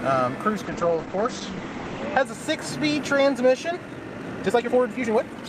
um, cruise control, of course. Has a six-speed transmission, just like your Ford Fusion would.